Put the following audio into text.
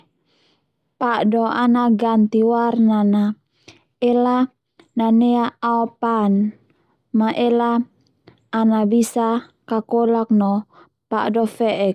pa'do ana gati warna na ela nanea aopan ma ela ana bisa kakolak no pa'do fe'ek